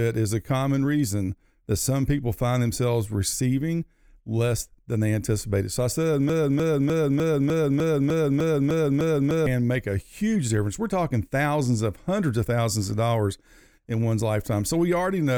is a common reason that some people find themselves receiving less than they anticipated. So I said a minute can make a huge difference. We're talking thousands of hundreds of thousands of dollars in one's lifetime. So we already